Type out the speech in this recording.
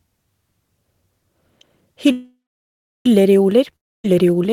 Hyllereoler hyllereoler